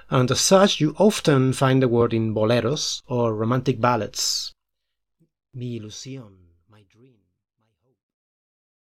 and as such you often find the word in boleros or romantic ballads. Mi ilusión, my dream, my hope.